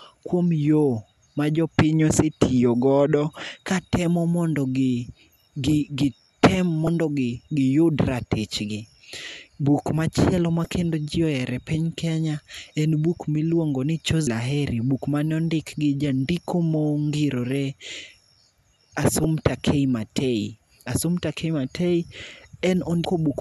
kuom yo majopiny osetiyo godo katemo mondo giyud ratichgi. Buk machielo makendo ji ohero e piny Kenya en buk miluongo ni Chozi la Heri, buk mane ondik gi jandiko mongirore Asumpta Kei Matei. Asumpta Kei Matei en ondiko buk